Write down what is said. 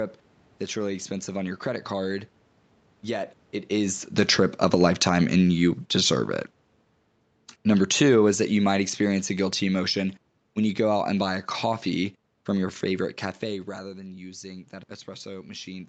that's really expensive on your credit card, yet it is the trip of a lifetime and you deserve it. Number two is that you might experience a guilty emotion when you go out and buy a coffee from your favorite cafe rather than using that espresso machine